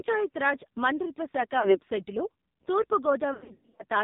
పంచాయత్ రాజ్ మంత్రిత్వ శాఖ వెబ్సైటులో తూర్పు గోదావరి జిల్లా